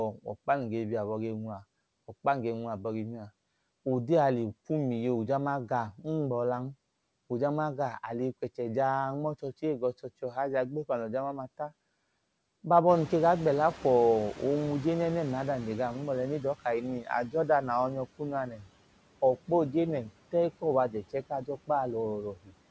Ọkpa num ge bi abọ ge nwla a, ọkpa num ge bi abọ ge nwla a. Odee a le kwum iye, ojama ga ng gbiyọlan. Ojama ga, a lẹ eyi kwẹchẹ jaa nma ọchọọchi ee ga ọchọọchi ọha, jaa gbeko nẹ a lẹ ojama ọma ta. Ng gaa gbẹla kwu oonwu nẹ ẹnẹm mla adam je gam nma ọlẹ ka a je ọda nẹ a yọ i nyọ kunu a nẹn. Ọkpa ooje nẹ, ta ẹyi kuwọ wajẹ kaa je ọkpa a lọọlọhi.